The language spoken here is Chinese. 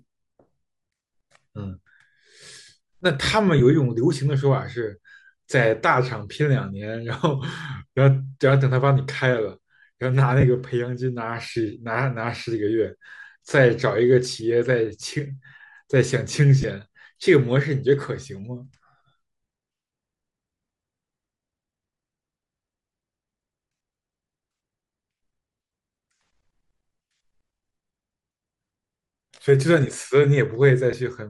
嗯。那他们有一种流行的说法是，在大厂拼两年，然后然后然后等他把你开了，然后拿那个培养金拿十拿拿十几个月，再找一个企业再清再享清闲，这个模式你觉得可行吗？所以就算你辞了，你也不会再去很